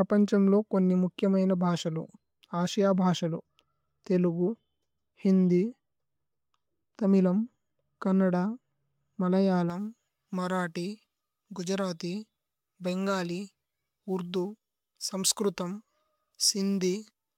പ്രപന്ഛമ് ലോ കോനി മുക്ത്യമേന ഭാശലു। ആശിയ ഭാശലു തേലുഗു, ഹിന്ദി, തമിലമ്। കന്നദ, മലയലമ്, മരഥി, ഗുജരതി। ഭേന്ഗലി, ഉര്ദു, സമ്സ്ക്രുതമ്, സിന്ധി,